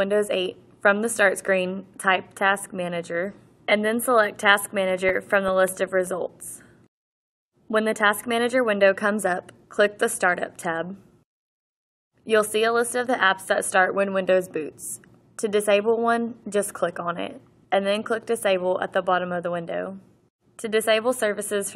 Windows 8, from the Start screen, type Task Manager, and then select Task Manager from the list of results. When the Task Manager window comes up, click the Startup tab. You'll see a list of the apps that start when Windows boots. To disable one, just click on it, and then click Disable at the bottom of the window. To disable services